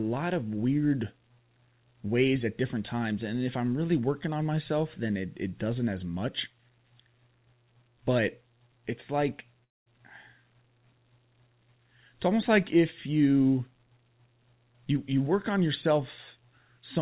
lot of weird ways at different times. And if I'm really working on myself, then it, it doesn't as much. But it's like, it's almost like if you, you, you work on yourself so